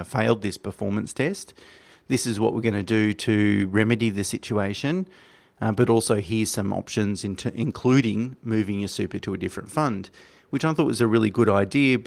failed this performance test. This is what we're going to do to remedy the situation, uh, but also here's some options, including moving your super to a different fund, which I thought was a really good idea.